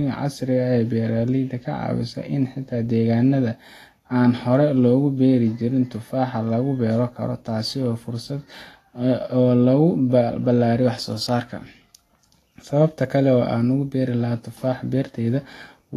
casri ah oo beeraleyda ka caawiya in xitaa deegaannada aan hore loogu beeri jirin tufaaxa lagu beeri karo, taasoo ah fursad kale oo lagu ballaariyo wax-soo-saarka. Sababta kale oo aan ku beerilahaa tufaax beertayda